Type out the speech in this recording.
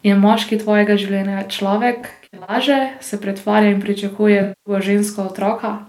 Je moški tvojega življenja človek, ki laže, se pretvarja in pričakuje drugo žensko otroka?